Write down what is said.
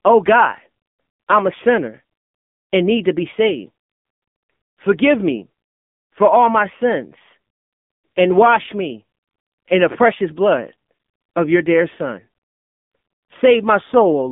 Oh God, I'm a sinner and need to be saved. Forgive me for all my sins and wash me in the precious blood of your dear Son. Save my soul, O